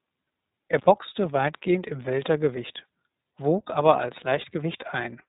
Er boxte weitgehend im Weltergewicht, wog aber als Leichtgewicht ein.